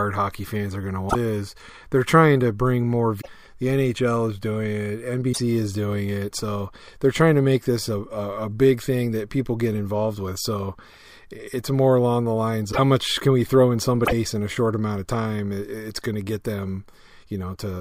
hockey fans are going to is. They're trying to bring more The NHL is doing it. NBC is doing it. So they're trying to make this a, a, a big thing that people get involved with. So it's more along the lines how much can we throw in somebody's face in a short amount of time? It's going to get them, you know, to